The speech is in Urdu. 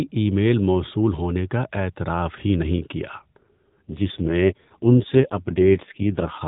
ای میل موصول ہونے کا اعتراف ہی نہیں کیا جس میں ان سے اپ ڈیٹس کی